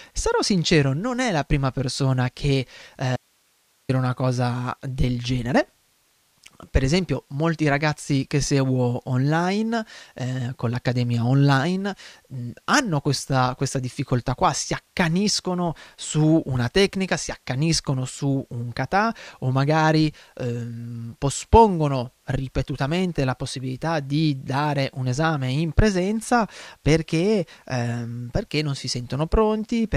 Sarò sincero, non è la prima persona che eh, dire una cosa del genere. Per esempio, molti ragazzi che seguo online, eh, con l'accademia online, mm, hanno questa, questa, difficoltà qua, si accaniscono su una tecnica, si accaniscono su un kata o magari ehm, pospongono ripetutamente la possibilità di dare un esame in presenza perché, ehm, perché, non si sentono pronti,